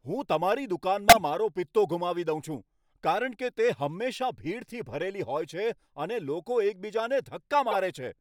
હું તમારી દુકાનમાં મારો પિત્તો ગુમાવી દઉં છું, કારણ કે તે હંમેશાં ભીડથી ભરેલી હોય છે અને લોકો એકબીજાને ધક્કા મારે છે.